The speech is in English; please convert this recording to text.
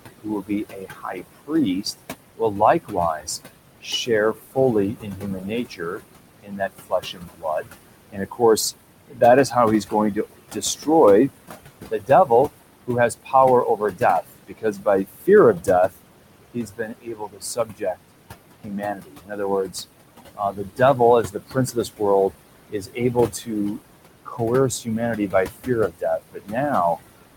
who will be a high priest, will likewise share fully in human nature in that flesh and blood. And of course, that is how he's going to destroy the devil who has power over death, because by fear of death, he's been able to subject humanity. In other words, uh, the devil, as the prince of this world, is able to coerce humanity by fear of death. But now, because